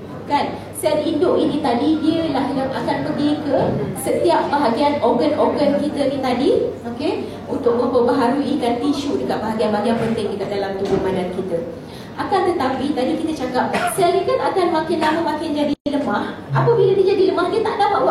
Kan? cell induk ini tadi dia lah yang akan pergi ke setiap bahagian organ-organ kita ni tadi, okay, untuk memperbaharui kan tisu dekat bahagian-bahagian penting dekat dalam tubuh badan kita. Akan tetapi tadi kita cakap sel ni kan akan makin lama makin jadi lemah. Apabila dia jadi lemah dia tak dapat